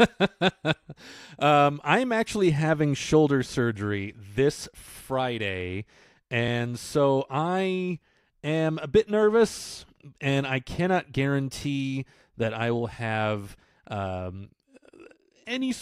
um, I'm actually having shoulder surgery this Friday, and so I am a bit nervous, and I cannot guarantee that I will have um, any